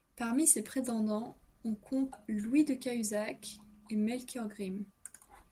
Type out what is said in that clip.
Parmi ses prétendants, on compta Louis de Cahusac et Melchior Grimm.